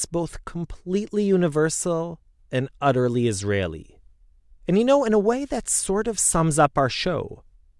both completely universal and utterly Israeli. And you know, in a way, that sort of sums up our show.